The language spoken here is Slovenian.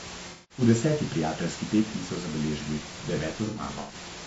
V deseti prijateljski tekmi so zabeležili deveto zmago.